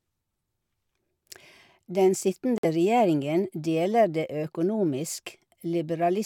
Den sittende regjeringen deler det økonomisk liberalistiske